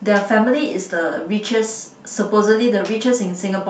the family is the richest supposedly the richest in Singapore